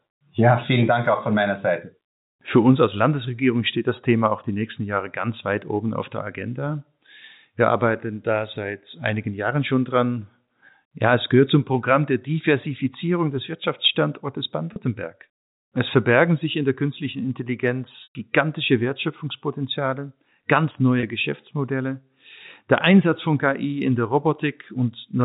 Ja, vielen Dank auch von meiner Seite. Für uns als Landesregierung steht das Thema auch die nächsten Jahre ganz weit oben auf der Agenda. Wir arbeiten da seit einigen Jahren schon dran. Ja, es gehört zum Programm der Diversifizierung des Wirtschaftsstandortes Baden-Württemberg. Es verbergen sich in der künstlichen Intelligenz gigantische Wertschöpfungspotenziale ganz neue Geschäftsmodelle. Der Einsatz von KI in der Robotik und